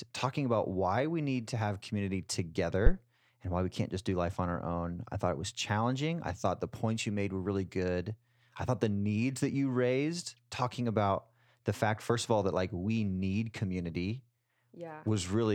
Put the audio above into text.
talking about why we need to have community together and why we can't just do life on our own. I thought it was challenging. I thought the points you made were really good. I thought the needs that you raised, talking about the fact, first of all, that like we need community, yeah, was